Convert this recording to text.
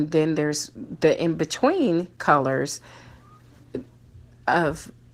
then there's the in between colors of